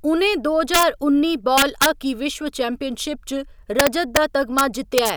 उ'नें दो ज्हार उन्नी बाल हक्की विश्व चैम्पियनशिप च रजत दा तगमा जित्तेआ